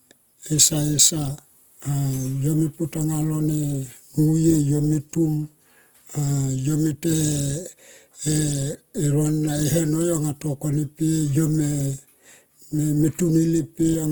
e sa esa ah yo me pu tanga lo nuy e yome tam, yo me to e rona e he no yo to kon e pe yo me tu nelep pe anga